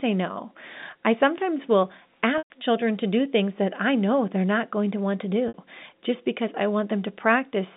say no. I sometimes will ask children to do things that I know they're not going to want to do just because I want them to practice